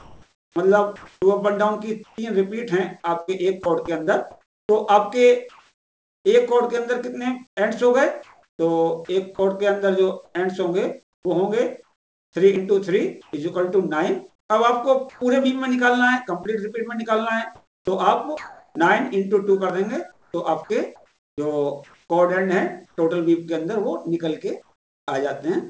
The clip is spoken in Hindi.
हैं मतलब टू अप एंड डाउन की तीन रिपीट हैं आपके एक कॉर्ड के अंदर तो आपके एक कोड के अंदर कितने एंड्स हो गए तो एक कोड के अंदर जो एंड्स होंगे वो होंगे three into three is equal to nine अब आपको पूरे बीम में निकालना है कंप्लीट रिपीट में निकालना है तो आप नाइन इंटू टू कर देंगे तो आपके जो कॉर्ड एंड है टोटल बीम के अंदर वो निकल के आ जाते हैं